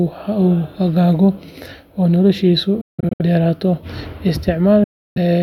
hagaago oo noloshiisu dheeraato. Isticmaalka